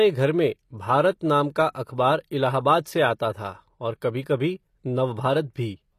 घर में, भारत नाम का अखबार, इलाहाबाद से आता था, और कभी कभी, नव भारत भी